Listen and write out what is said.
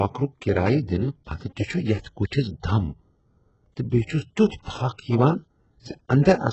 لاکرُک کرایہ دنہٕ پتہٕ تہ چھ یتھ کٹھس دم تہٕ بیٚیہ چھس تیُتھ پھکھ یوان ز انٛدر